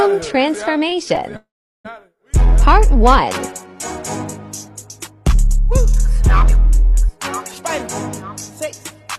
Transformation. Part 1.